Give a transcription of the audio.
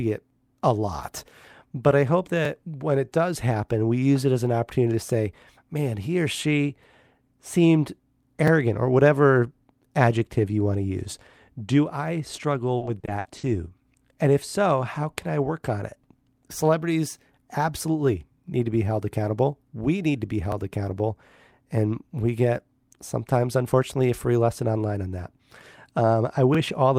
it a lot, but I hope that when it does happen, we use it as an opportunity to say, man, he or she seemed arrogant or whatever adjective you want to use. Do I struggle with that too? And if so, how can I work on it? Celebrities absolutely need to be held accountable. We need to be held accountable. And we get sometimes, unfortunately, a free lesson online on that. Um, I wish all the